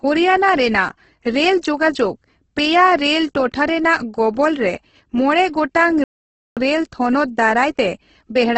ᱦᱚᱨᱤᱭᱟᱱᱟ ᱨᱮᱱᱟᱜ ᱨᱮᱞ ᱡᱳᱜᱟᱡᱳᱜᱽ ᱯᱮᱭᱟ ᱨᱮᱞ ᱴᱚᱴᱷᱟ ᱨᱮᱱᱟᱜ ᱜᱚᱵᱚᱞ ᱨᱮ ᱢᱚᱬᱮ ᱜᱚᱴᱟᱝ ᱨᱮᱞ ᱛᱷᱚᱱᱚᱛ ᱫᱟᱨᱟᱭ ᱛᱮ